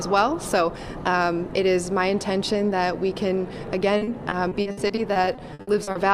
as well. So um, it is my intention that we can, again, um, be a city that lives our